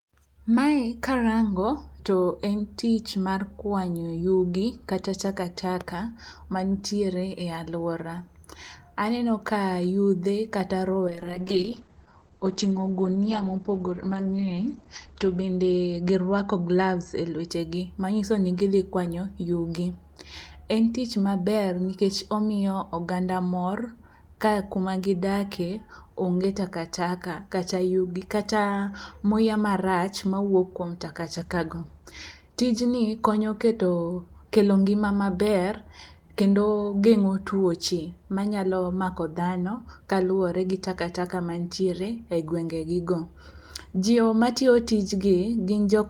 Mae karango to en tich mar kwanyo yugi kata takataka mantiere ei alwora. Aneno ka yudhe kata rowera gi otingó gunia mopogore, mangény to bende girwako gloves e lwetegi. Manyiso ni gidhi kwanyo yugi. En tich maber nikech omiyo oganda mor, ka kuma gidake onge takataka kata yugi, kata muya marach moya kuom takataka go. Tijni konyo keto, kelo ngima maber kendo gengó tuoche manyalo mako dhano kaluwore gi takataka mantiere e gwenge gi go. Joma tiyo tijgi gin jok